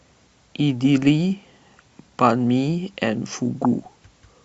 Idili Banh Mi and Fugu